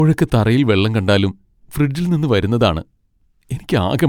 എപ്പോഴൊക്കെ തറയിൽ വെള്ളം കണ്ടാലും ഫ്രിഡ്ജിൽ നിന്ന് വരുന്നതാണ് . എനിക്ക് ആകെ